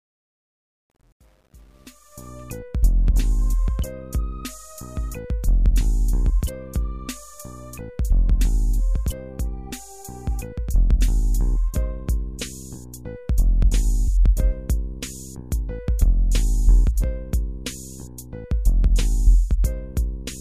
sons. I'm out.